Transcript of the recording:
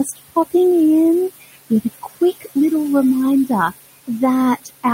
popping in with a quick little reminder that